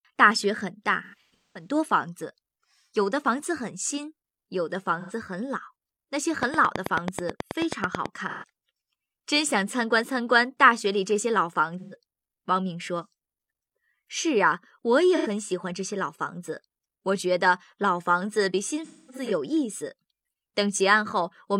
大学很大，有很多房子，有的房子很新，有的房子很老。那些很老的房子非常好看，真想参观参观大学里这些老房子。王明说：“是啊，我也很喜欢这些老房子。”我觉得老房子比新房子有意思。等结案后，我